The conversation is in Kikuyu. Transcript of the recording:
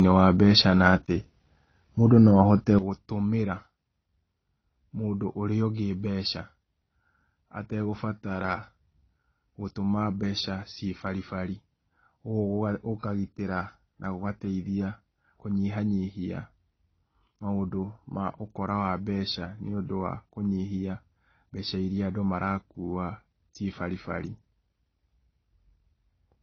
wa mbeca, na atĩ mũndũ no ahote gũtũmĩra mũndũ ũrĩa ũngĩ mbeca ategũbatara gũtũma mbeca ciĩ baribari, ũguo gũkagitĩra na gũgateithia kũnyihanyihia maũndũ ma ũkora wa mbeca nĩ ũndũ wa kũnyihia mbeca irĩa andũ marakũa ciĩ baribari.